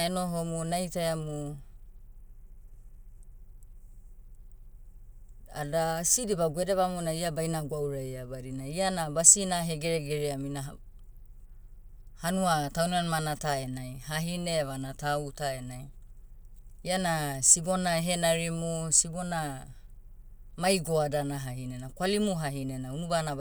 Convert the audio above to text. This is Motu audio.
enohomu naitaiamu, da, asi dibau edebamona ia baina gwauraia badina iana basina hegeregeream ina h- hanua taunmanimana ta enai. Hahine evana tauta enai. Iana, sibona ehenarimu sibona, mai goadana hahinena kwalimu hahinena unu bana